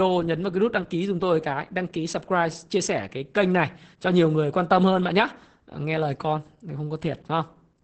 video nhấn vào cái nút đăng ký dùng tôi cái đăng ký subscribe chia sẻ cái kênh này cho nhiều người quan tâm hơn bạn nhé ờ, nghe lời con không có thiệt không